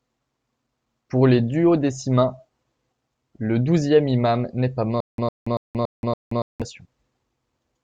Pour les duodécimains, le douzième imam n'est pas mort occultation.